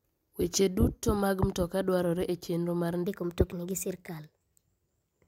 Weche duto mag mtoka dwarore e chenro mar ndiko mtokni gi sirkal.